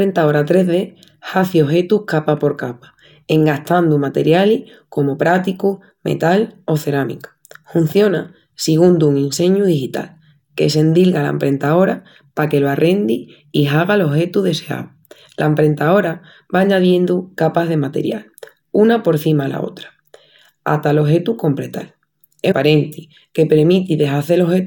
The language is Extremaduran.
emprentaora 3D hazi ojetus capa por capa, en gastandu materialis comu práticu, metal o cerámica. Hunciona sigún dun inseñu digital, que s'endilga ala emprentaora paque lo arrendi i haga'l ojetu deseau. La emprentaora va añidiendu capas de material, una porcima la otra, hata l'ojetu compretal. Es aparenti, que premiti de hazel ojetus